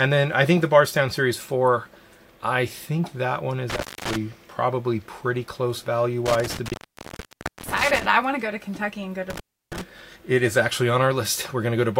And then I think the Bardstown Series four. I think that one is actually probably pretty close value I want to go to Kentucky and go to It is actually on our list. We're going to go to